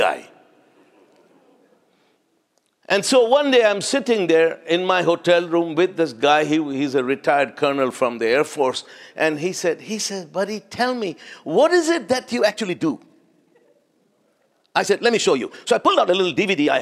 guy. And so one day I'm sitting there in my hotel room with this guy. He, he's a retired colonel from the Air Force. And he said, he said, buddy, tell me, what is it that you actually do? I said, let me show you. So I pulled out a little DVD I